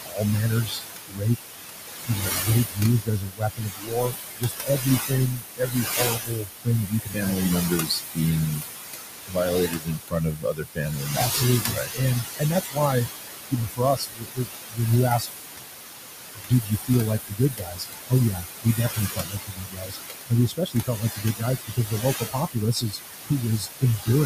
all manners rape you know, rape used as a weapon of war, just everything, every horrible thing that you could family imagine. members being violated in front of other family members. Absolutely. Right. And and that's why, you know, for us when you ask did you feel like the good guys? Oh yeah, we definitely felt like the good guys. And we especially felt like the good guys because the local populace is who was enduring